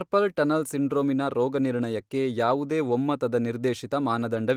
Carpal tunnel ಸಿಂಡ್ರೋಮಿನ ರೋಗನಿರ್ಣಯಕ್ಕೆ ಯಾವುದೇ ಒಮ್ಮತದ ನಿರ್ದೇಶಿತ ಮಾನದಂಡವಿಲ್ಲ.